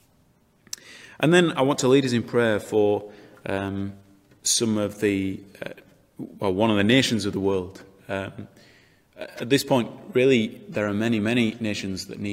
And then I want to lead us in prayer for um, some of the, uh, well, one of the nations of the world. Um, uh, at this point, really, there are many, many nations that